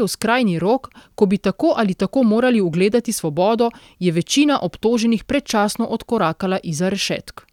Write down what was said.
skrajni rok, ko bi tako ali tako morali ugledati svobodo, je večina obtoženih predčasno odkorakala izza rešetk.